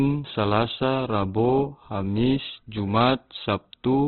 salasa, rabo, hamis, jumat, sabtu,